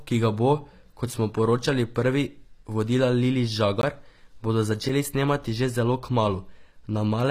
ki ga bo, kot smo poročali prvi, vodila Lili Žagar, bodo začeli snemati že zelo kmalu, na male